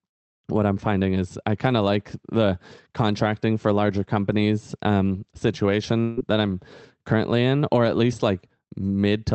what I'm finding is I kind of like the contracting for larger companies um, situation that I'm currently in, or at least like mid to